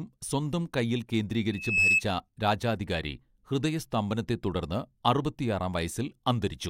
സ്വന്തം കയ്യിൽ കേന്ദ്രീകരിച്ച് ഭരിച്ച രാജാധികാരി ഹൃദയ സ്തംഭനത്തെ തുടർന്ന് അറുപത്തിയാറാം വയസ്സിൽ അന്തരിച്ചു